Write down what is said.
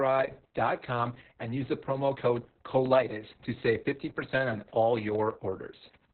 justthrive.com and use the promo code colitis to save 15% on all your orders.